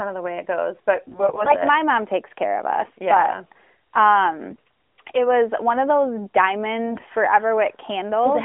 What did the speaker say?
kind of the way it goes. But what was like? It? My mom takes care of us. Yeah. But, um, it was one of those diamond forever Wick candles. Does it